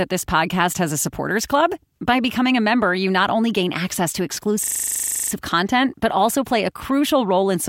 that this podcast has a supporters club? By becoming a member, you not only gain access to exclusive content, but also play a crucial role in